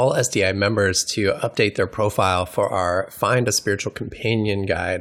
SDI members to update their profile for our Find a Spiritual Companion guide.